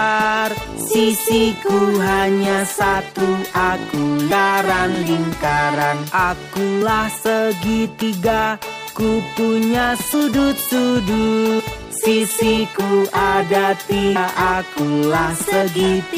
Sisiku hanya satu aku lingkaran lingkaran Akulah segitiga Ku punya sudut-sudut Sisiku ada tiga Akulah segitiga